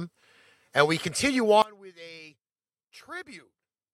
And we continue on